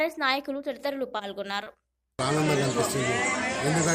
నాయకులు తదితరులు పాల్గొన్నారు ఎందుకంటే